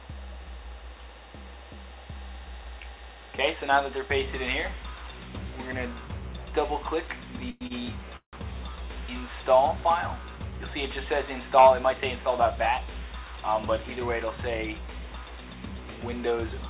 Okay, so now that they're pasted in here, we're going to double click the install file. You'll see it just says install. It might say install.bat, um, but either way it'll say Windows